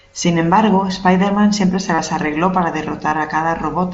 Sin embargo, Spider-Man siempre se las arregló para derrotar a cada robot